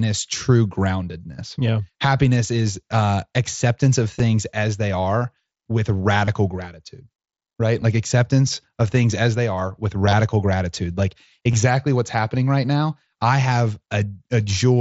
true groundedness? Yeah. Happiness is uh, acceptance of things as they are with radical gratitude, right? Like acceptance of things as they are with radical gratitude. Like exactly what's happening right now. I have a, a joy